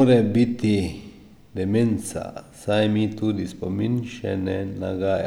more biti demenca, saj mi tudi spomin še ne nagaja.